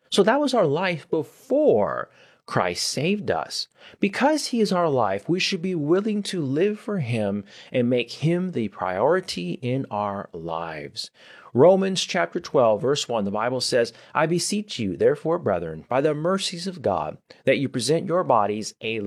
So that was our life before Christ saved us. Because He is our life, we should be willing to live for Him and make Him the priority in our lives. Romans chapter 12, verse 1, the Bible says, I beseech you, therefore, brethren, by the mercies of God, that you present your bodies a